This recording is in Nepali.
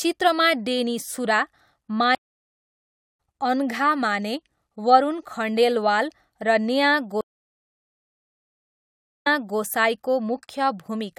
चलचित्रमा डेनी सुरा, माया अनघा माने, वरुण खण्डेलवाल र नेहा गोसाईको मुख्य भूमिका